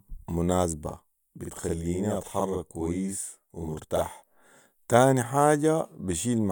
مناسبه بتخليني اتحرك كويس ومرتاح ،تاني حاجه بشيل